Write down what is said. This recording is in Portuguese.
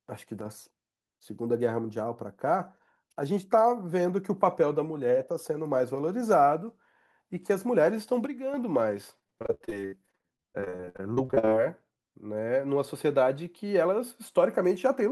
acho que da Segunda Guerra Mundial para cá, a gente está vendo que o papel da mulher está sendo mais valorizado e que as mulheres estão brigando mais para ter eh, lugar, né, numa sociedade que elas historicamente já têm